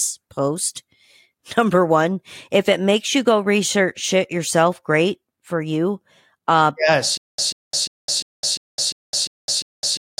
post. Number one, if it makes you go research shit yourself, great for you. Uh, yes,